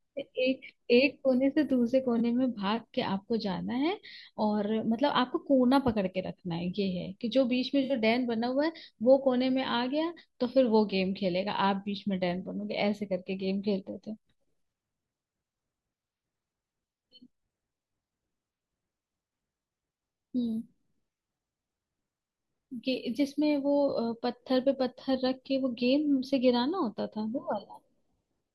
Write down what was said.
एक एक कोने से दूसरे कोने में भाग के आपको जाना है और मतलब आपको कोना पकड़ के रखना है ये है कि जो बीच में डैन बना हुआ है वो कोने में आ गया तो फिर वो गेम खेलेगा आप बीच में डैन बनोगे ऐसे करके गेम खेलते थे हम्म गे- जिसमें वो अ, पत्थर पे पत्थर रख के वो गेंद से गिराना होता था वो वाला